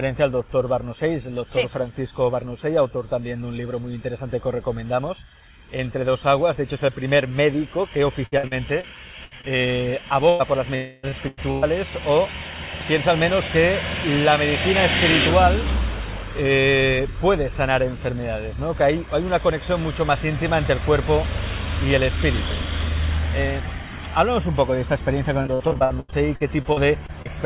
referencia al doctor Barnoséis, el doctor Francisco Barnosei, autor también de un libro muy interesante que recomendamos, Entre dos aguas. De hecho, es el primer médico que oficialmente eh, aboga por las espirituales o piensa al menos que la medicina espiritual eh, puede sanar enfermedades, ¿no? que hay, hay, una conexión mucho más íntima entre el cuerpo y el espíritu. Eh, háblanos un poco de esta experiencia con el doctor Barnussey qué tipo de